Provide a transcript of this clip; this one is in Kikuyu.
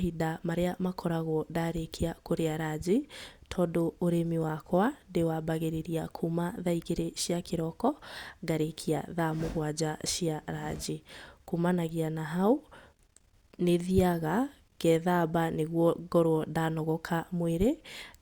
mahinda marĩa makoragwo ndarĩkia kũrĩa ranji, tondũ ũrĩmi wakwa ndĩwambagĩrĩria kuma thaa igĩrĩ cia kĩroko ngarĩkia thaa mũgwanja cia ranji. Kumanagia na hau nĩthiyaga ngethamba nĩguo ngorwo ndanogoka mwĩrĩ.